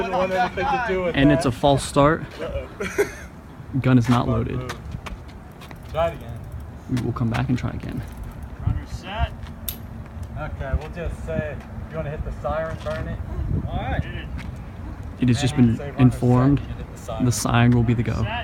want anything to do with And that. it's a false start. Gun is not loaded. Try it again. We will come back and try again. Runner set. Okay, we'll just say, you want to hit the siren, turn it? All right. It has just been informed. The siren will be the go. Set.